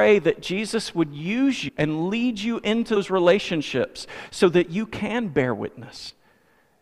that Jesus would use and lead you into those relationships so that you can bear witness